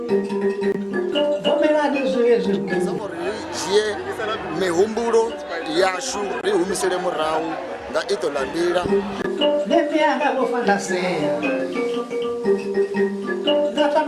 zie mihumbulo yashu ri humisele murau nga ito la mbila nemianga kofandasea ndatamaga